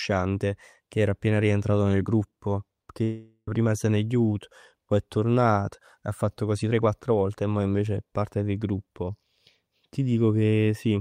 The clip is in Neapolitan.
Frusciante, che era appena rientrato nel gruppo. Pecchè prima se n'è jut, pò è turnat, ha fatto così tre o quattro volte. Mo invece è parte del gruppo. Ti dico che sì,